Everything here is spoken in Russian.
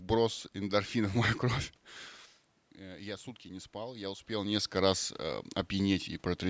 вброс эндорфина в мою кровь. Э, я сутки не спал, я успел несколько раз э, опьянеть и протрезветь